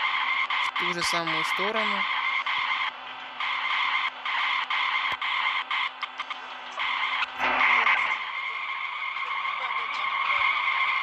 в ту же самую сторону.